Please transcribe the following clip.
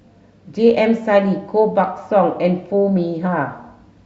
J M Sali Koh Buck Song and Foo Mee Har